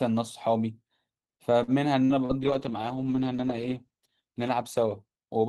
ناس صحابي فمنها ان انا بقضي وقت معاهم منها ان انا ايه نلعب سوا